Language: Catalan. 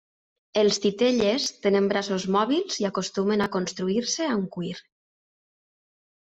Els titelles tenen braços mòbils i acostumen a construir-se amb cuir.